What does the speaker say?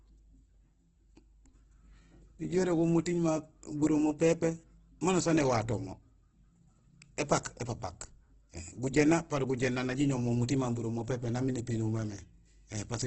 ijuhé irogul muting mamu buroomo pépé manusaan néwato mo. Ēpaak épapak. Gujééna par gujééna nak jiñoow mé muting mamu buroom mo pépé nang miin ipinool mémé. Parce